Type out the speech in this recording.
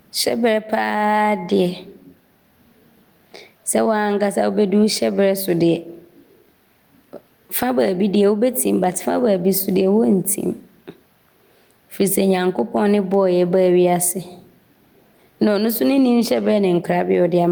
Hyɛbrɛ pa ara deɛ, sɛ wo anksasa wobɛdi wo hyɛbrɛ so deɛ, fa baabi deɛ wobɛtim nanso fa baabi so deɛ, wɔntim firi sɛ Nyankopɔn ne bɔɔ yɛ baa wiase ne Ɔno so ne nim hyɛbrɛ ne nkrabea a Ɔde ama